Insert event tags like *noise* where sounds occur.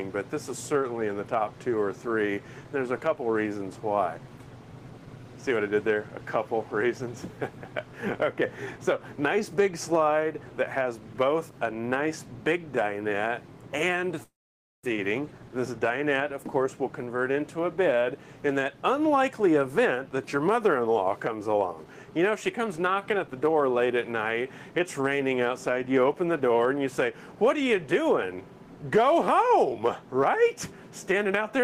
but this is certainly in the top two or three. There's a couple reasons why. See what I did there? A couple *laughs* reasons. *laughs* okay, so nice big slide that has both a nice big dinette and seating. This dinette, of course, will convert into a bed in that unlikely event that your mother-in-law comes along. You know, she comes knocking at the door late at night, it's raining outside, you open the door and you say, what are you doing? Go home, right? Standing out there